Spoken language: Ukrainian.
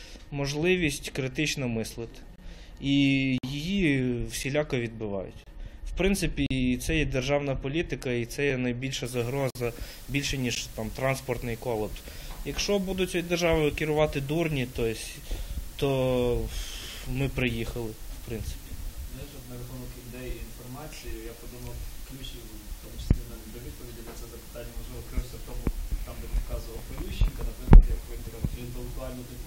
можливість критично мислити. І її всіляко відбивають принципі, і це є державна політика, і це є найбільша загроза, більше ніж там транспортний колапс. Якщо будуть цією державою керувати дурні, то, то ми приїхали, в принципі. Знаєш, на рахунок ідеї і інформації, я подумав, ключ, в тому числі навіть до відповіді на це запитання, можливо, крився в тому, там, де показував Полющенка, наприклад, як інтелектуальну таку